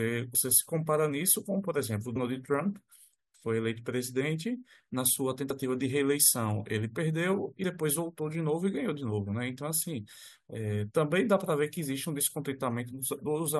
Você, você se compara nisso com, por exemplo, Donald Trump, que foi eleito presidente, na sua tentativa de reeleição, ele perdeu e depois voltou de novo e ganhou de novo, né? Então, assim, eh, também dá para ver que existe um descontentamento dos, dos